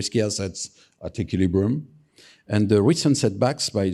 risky assets at equilibrium. And the recent setbacks, by the